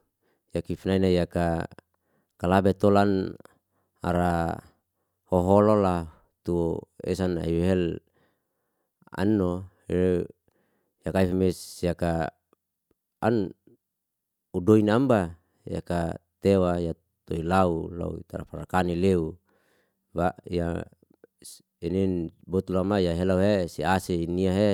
yakif nai ya yaka kalabe tolan ara hoholo la tu esan nai hel anno he yakai mes siaka an uddoi namba yaka tewa ya toi lau lau tarafara kane leo wa ya' enen bot lau maiya helou he se ase nia he